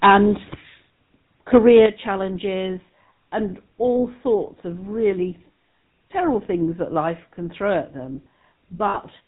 and career challenges and all sorts of really terrible things that life can throw at them. But